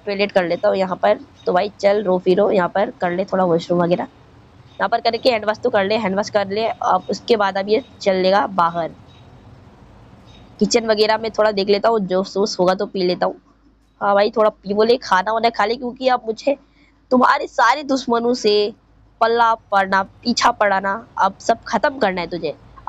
toilet कर लेता हूँ यहाँ पर तो भाई चल रो फिर यहाँ पर कर ले थोड़ा वॉशरूम वगैरह यहाँ पर करके हैंड वॉश तो कर ले हैंड वॉश कर ले अब उसके बाद अब ये चल लेगा बाहर किचन वगैरह में थोड़ा देख लेता हूँ जोश वोश होगा तो पी लेता हूँ हाँ भाई थोड़ा पी बोले खाना वाना खा ले क्योंकि अब मुझे तुम्हारे सारे दुश्मनों से पल्ला पड़ना पीछा पड़ाना अब सब खत्म करना है तुझे